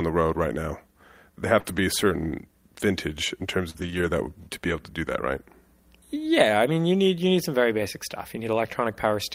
the road right now, they have to be a certain vintage in terms of the year that to be able to do that, right? Yeah, I mean, you need you need some very basic stuff. You need electronic power